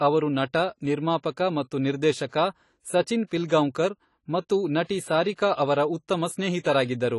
ಅವರು ನಟ, ನಿರ್ಮಾಪಕ ಮತ್ತು ನಿರ್ದೇಶಕ ಸಚಿನ್ ಪಿಲ್ಗಾಂವ್ಕರ್ ಮತ್ತು ನಟಿ ಸಾರಿಕಾ ಅವರ ಉತ್ತಮ ಸ್ನೇಹಿತರಾಗಿದ್ದರು.